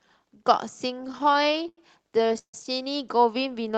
Gog Sing Hooi Dhershini Govin